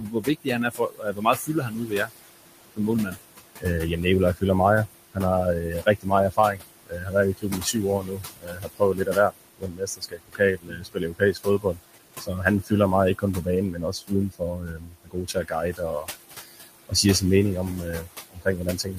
hvor vigtig han er for, øh, hvor meget fylder han ud ved jer? som målmand? Øh, jamen, Nikolaj fylder meget. Han har øh, rigtig meget erfaring. Øh, har været i klubben i syv år nu. Øh, har prøvet lidt af hvert. Vundet mesterskab, pokal, mm. øh, spiller europæisk fodbold. Så han fylder meget, ikke kun på banen, men også udenfor. Øh, han er god til at guide og, og siger sin mening om, øh, omkring, hvordan tingene skal være.